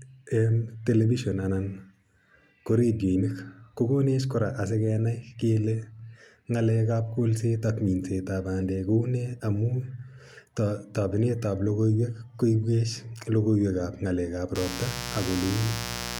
telepishon anan ko redionik ko konech kora asikenai kele ng'alek ap kolset ak minsetap pandek kou nee amu tapenet ap logoiwek logoiwek koipwech logoiwek ap ng'alek ap ropta ak oleu